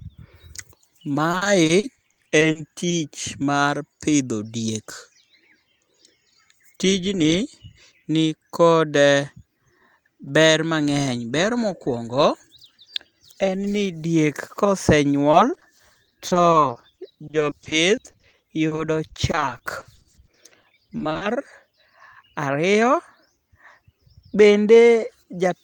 Mae en tich mar pidho diek. Tijni nikod ber mang'eny. Ber mokwongo en ni diek kosenyuol to jopith yudo chak. Mar ariyo, bende